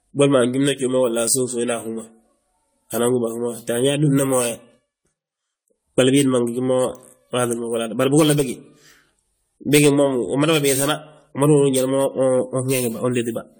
Boli mo anjuumna juume, hala asuwin suwne a hú ma, anan góba a hú ma. Ta nda adumna mo, ɓali biindi ma ngi gí mo bari bigolla bége, bége moom umada bà biiŧana, umada húri njali ma, unheŋi undétibà.